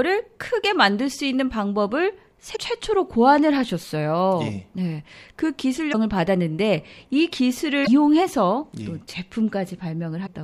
이거를 크게 만들 수 있는 방법을 세계 최초로 고안을 하셨어요. 예. 네. 그 기술력도 인정을 받았는데 이 기술을 이용해서 예. 또 제품까지 발명을